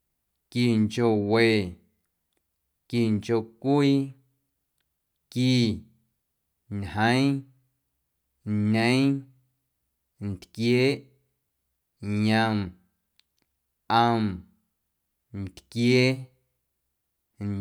quinchowe, quinchocwii, qui, ñjeeⁿ, ñeeⁿ, ntquieeꞌ, yom, ꞌom, ntquiee,